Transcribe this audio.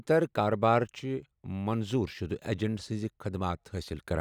كاربٲرِ چھِ منظور شُدٕ ایجنٹ سنزٕ خدمات حٲصل كران